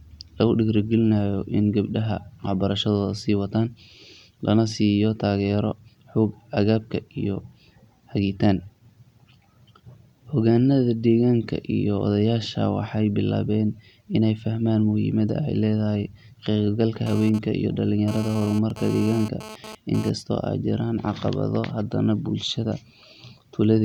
la kugu dirigilinayo ina gabdaha waxa barashadhoda sii waatan laana siiyo taagero xuug agaaga iyo hagiitan xogaananda deeganka iyo odeysha waaxy bilaawen iney fahmaan muhimad ee ay ledahaya iyo ka qebgalka hawenka iyo dhalinyaradah xormarka iyo deganka in kasto ee jiraan caqawada bulashada tuuladeyda